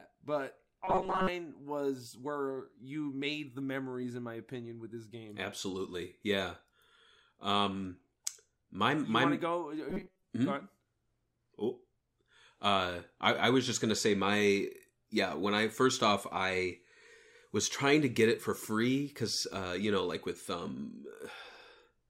but online was where you made the memories in my opinion with this game absolutely yeah um my my go, mm-hmm. go oh uh I, I was just gonna say my yeah when i first off i was trying to get it for free because uh you know like with um